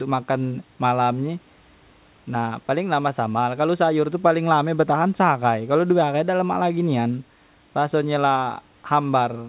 makan malam nye nah paleng nambah sambal kalu sayur tu paling lame betahan seahai kalu due ahai dak lemak lagi nian rasonye la hambar.